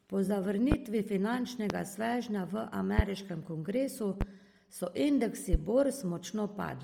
Po zavrnitvi finančnega svežnja v ameriškem kongresu so indeksi borz močno padli,